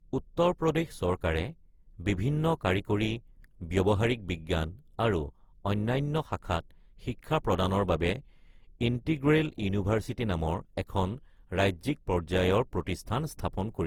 উত্তৰ প্ৰদেশ চৰকাৰে বিভিন্ন কাৰিকৰী, ব্যৱহাৰিক বিজ্ঞান, আৰু অন্যান্য শাখাত শিক্ষা প্ৰদানৰ বাবে ইন্টিগ্ৰেল ইউনিভাৰ্চিটি নামৰ এখন ৰাজ্যিক পৰ্যায়ৰ প্ৰতিষ্ঠান স্থাপন